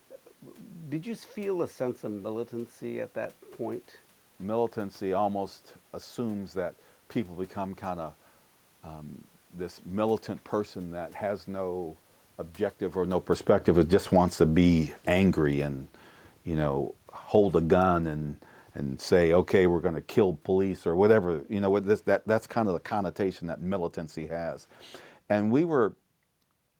did you feel a sense of militancy at that point? Militancy almost assumes that people become kind of um, this militant person that has no objective or no perspective. It just wants to be angry and, you know, hold a gun and and say, okay, we're going to kill police or whatever. You know, this, that that's kind of the connotation that militancy has. And we were